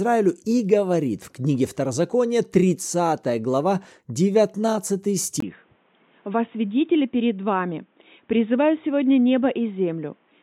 Израилю и говорит в книге Второзакония, 30 глава, 19 стих. «Во свидетели перед вами призываю сегодня небо и землю.